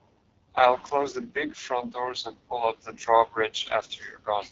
I'll close the big front doors and pull up the drawbridge after you're gone.